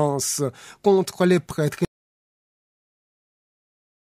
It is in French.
contre les prêtres et